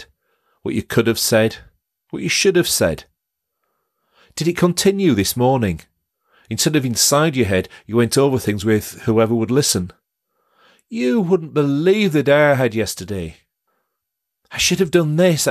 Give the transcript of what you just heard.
what you could have said, what you should have said? Did it continue this morning? Instead of inside your head, you went over things with whoever would listen. You wouldn't believe the day I had yesterday. I should have done this